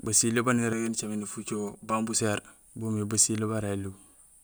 Basilé baan irégmé nicaméné fucoho baan bu chér bo boomé balilé bara éliw.